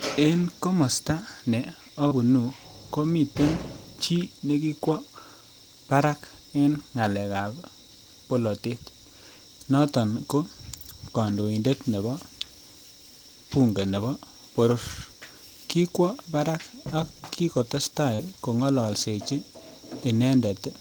Eng komosta nea punu komiten chii nekikwo barak eng ng'alek ap polotet noton ko kandoindet nepo bunge nepo boror kikwo barak ak kikotestai kongololsechi inendet